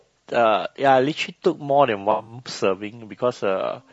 uh ya I literally took more than one serving because uh